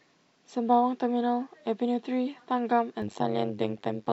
Sembawang Terminal Avenue three Thanggam and San Lian Deng Temple